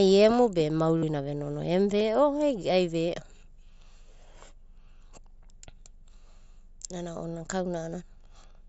emu be maurina ve nonoa. Emia veo, ai ve'o. Nana kaunanana.